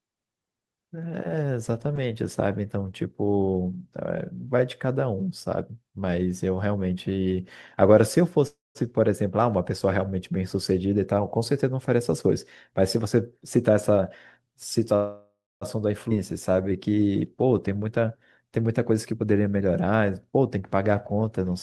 É, exatamente, sabe? Então, tipo, é, vai de cada um, sabe? Mas eu realmente. Agora, se eu fosse, por exemplo, ah, uma pessoa realmente bem-sucedida e tal, com certeza não faria essas coisas. Mas se você citar essa situação da influência, sabe? Que, pô, tem muita, tem muita coisa que poderia melhorar, pô, tem que pagar a conta, não